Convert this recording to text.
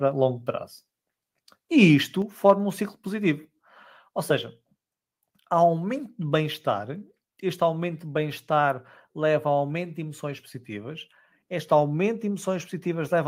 para longo prazo. E isto forma um ciclo positivo. Ou seja, aumento de bem-estar, este aumento de bem-estar leva a aumento de emoções positivas, este aumento de emoções positivas leva